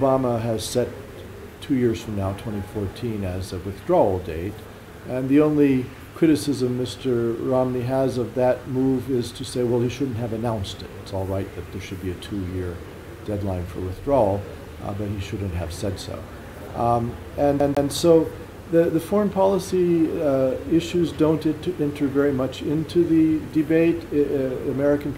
Obama has set two years from now, 2014, as a withdrawal date. And the only criticism Mr. Romney has of that move is to say, well, he shouldn't have announced it. It's all right that there should be a two year deadline for withdrawal, uh, but he shouldn't have said so. Um, and so the, the foreign policy uh, issues don't enter very much into the debate. I, uh, American